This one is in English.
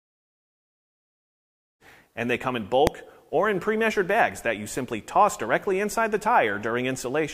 compliant with the manufacturer's warranties, and they come in bulk or in pre-measured bags that you simply toss directly inside the tire during installation.